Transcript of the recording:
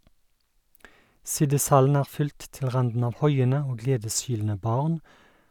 Siddishallen er fylt til randen av hoiende og gledeshylende barn,